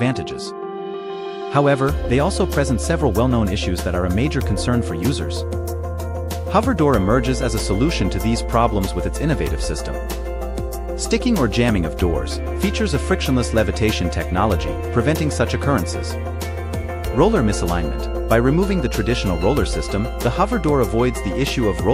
advantages. However, they also present several well-known issues that are a major concern for users. Hover door emerges as a solution to these problems with its innovative system. Sticking or jamming of doors features a frictionless levitation technology, preventing such occurrences. Roller misalignment by removing the traditional roller system, the hover door avoids the issue of